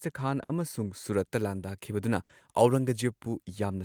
ꯈꯥꯟ ꯑꯃꯁꯨꯡ ꯁꯨꯔꯠꯇ ꯂꯥꯟꯗꯥꯈꯤꯕꯗꯨꯅ ꯑꯧꯔꯪꯒꯖꯦꯕꯄꯨ ꯌꯥꯝꯅ